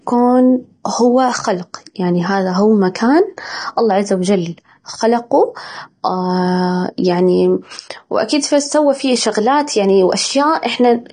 الكون هو خلق، يعني هذا هو مكان الله عز وجل خلقه، يعني وأكيد سوى فيه شغلات، يعني و أشياء